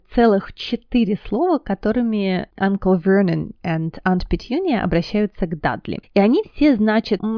целых четыре слова, которыми Uncle Vernon and Aunt Petunia обращаются к Дадли. И они все значат